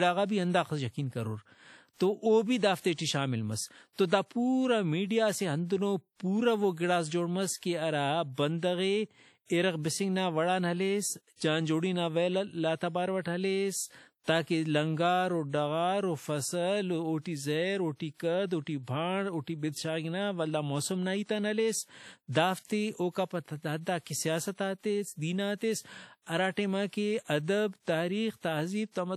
گڑاغا بھی ہنداخس یقین کرور تو او بھی دافتے ٹی شامل مس۔ تو دا پورا میڈیا اسہ ہندنو پورواو گڑاس جوڑ مس کہ ہرا بندغے اِرغ بسنگ نا وڑان ہلیس جان جوڑی نا ویلااتا باروٹ ہلیس تا کہ لنگار ؤ ڈغار ؤ فصل ؤ اوٹی زہر اوٹی کھد اوٹی بھانڑ اوٹی بِج شاغنگ نا ولدا موسم نا ہیتان ہلیس دافتے اوکا پد داتا کہ سیاست آ ہتیس دین آ ہتیس ہرا ٹائما کہ ادب تاریخ تہذیب